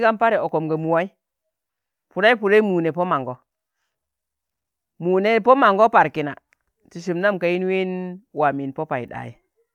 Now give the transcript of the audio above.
gan pari ọkọm ga mu wai, pụdẹi- pụdẹi mu ne pọ mango,̣ mu nẹ pọ mango par kina, ti sum nam ka yin ween waam yin pọ paiɗai.